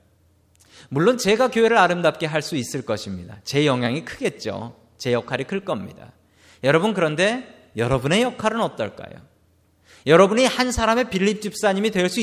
물론 제가 교회를 아름답게 할 수 있을 것입니다. 제 영향이 크겠죠. 제 역할이 클 겁니다. 여러분 그런데 여러분의 역할은 어떨까요? 여러분이 한 사람의 빌립 집사님이 될 수